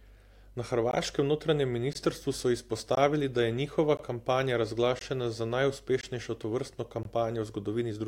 Na hrvaškem notranjem ministrstvu so izpostavili, da je njihova kampanja razglašena za najuspešnejšo tovrstno kampanjo v zgodovini